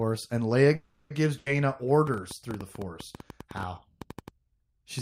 force and Leia gives Jaina orders through the force. How? She's not a trained